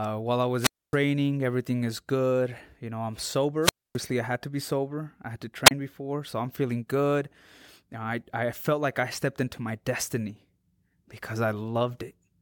while I was training, everything is good. You know, I'm sober. Obviously, I had to be sober. I had to train before, so I'm feeling good. You know, I, I felt like I stepped into my destiny because I loved it.